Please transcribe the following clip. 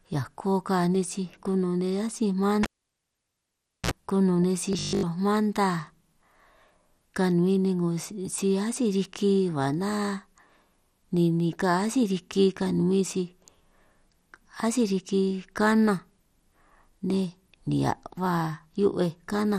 hiako ka nej sij kunun nej atsíj manta kunun nej sij xiroj manta, kanumin nej 'ngo si si atsíj riki ba a ná nini ka atsíj riki kanumin sij, atsíj riki kananj nej nihia' ba hiubej kananj